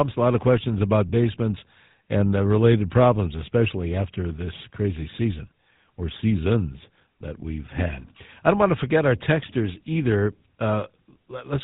pumps, a lot of questions about basements and uh, related problems, especially after this crazy season or seasons that we've had. I don't want to forget our texters either. Uh, let's